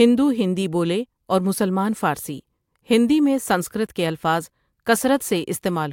ہندو ہندی بولے اور مسلمان فاری ہندی میں سنسکرت کے الفاظ کثرت سے استعمال